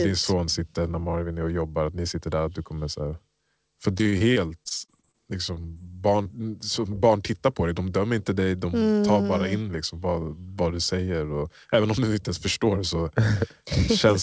din son sitter, när Marvin är och jobbar, att ni sitter där. Att du kommer så här, för det är ju helt... Liksom, barn, barn tittar på dig, de dömer inte dig. De mm. tar bara mm. in liksom, vad, vad du säger. Och, även om du inte ens förstår så känns